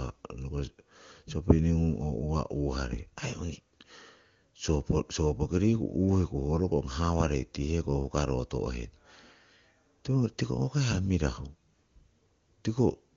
sosopeningung oo uwa uharei, aii sopoki riku uhiku ho rokong hawarei tii heko hukaro tohetong, tiko ho kai hiya mirahu. Tiko